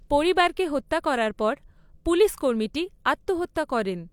পরিবারকে হত্যা করার পর পুলিশ কর্মীটি আত্মহত্যা করেন।